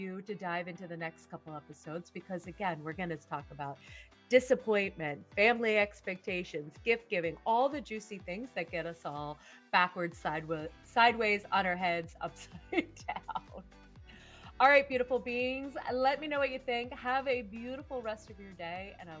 you to dive into the next couple episodes because, again, we're going to talk about disappointment, family expectations, gift giving, all the juicy things that get us all backwards, sideways, sideways on our heads, upside down. All right, beautiful beings, let me know what you think. Have a beautiful rest of your day, and I